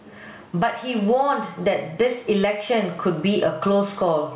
but he warned that this election could be a close call